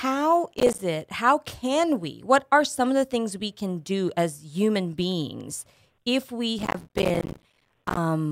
How is it? How can we? What are some of the things we can do as human beings if we have been, um,